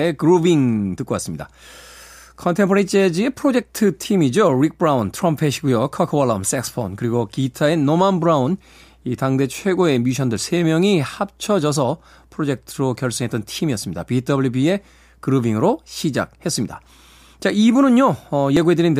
그루빙 듣고 왔습니다. 컨템포리 재즈의 프로젝트 팀이죠. 릭 브라운 트럼펫이고요. 커커월럼 색스폰 그리고 기타의 노만 브라운 이 당대 최고의 뮤션들 3명이 합쳐져서 프로젝트로 결성했던 팀이었습니다. BWB의 그루빙으로 시작했습니다. 자, 2부는요. 어, 예고해드린